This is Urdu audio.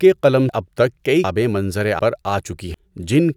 کے قلم اب تک کئی کتابیں منظرِ پر آچکی جن